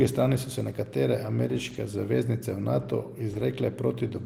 strani so se nekatere ameriške zaveznice v Natu izrekle proti